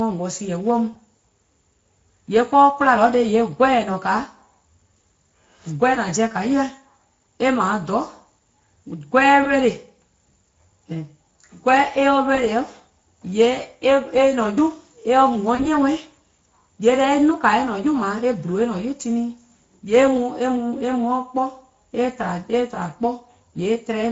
an mu 'o :on-dih sie: on 'ye mu. :yee' 'de 'kwla :neheh' 'gweh :dao' :eh :ne-a 'de, 'gweh :an pobo-a ya eh 'ble :dhororn' :mor 'gweh ready, 'gweh, :mor eh ready, :yee' eh-: 'yu, :mor eh mu 'o worn 'i :yee' eh 'duo: eh-: 'yu, eh 'dle eh-: 'yu klehkpeh, :yee' mu 'o 'kpon, :yee' eh :tba 'kporn eh tba-or eh-: